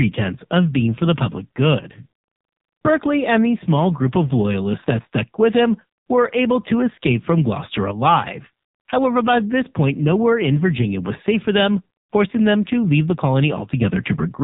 pretense of being for the public good. Berkeley and the small group of loyalists that stuck with him were able to escape from Gloucester alive. However, by this point, nowhere in Virginia was safe for them, forcing them to leave the colony altogether to regroup.